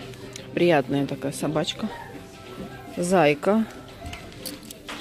Приятная такая собачка. Зайка.